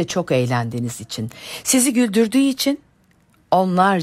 çok eğlendiğiniz için, sizi güldürdüğü için onlarca